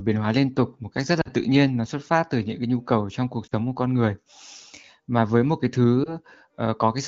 biến hóa liên tục một cách rất là tự nhiên nó xuất phát từ những cái nhu cầu trong cuộc sống của con người mà với một cái thứ uh, có cái